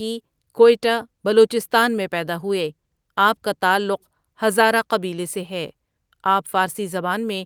ذکی کوئٹه بلوچستان میں پیدا هوئے آپ کا تعلق هزاره قبیلے سے ہے آپ فارسی زبان میں